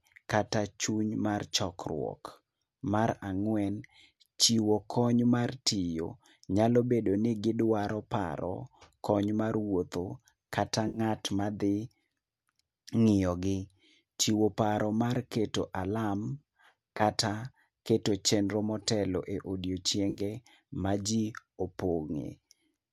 kata chuny mar chokruok. Mar ang'wen, chiwo kony mar tiyo. Nyalo bedo ni gidwaro paro kony mar wuotho kata ng'at ma dhi ng'iyo gi. Chiwo paro mar keto alam kata keto chenro motelo e odiochieng'e ma ji opong' e.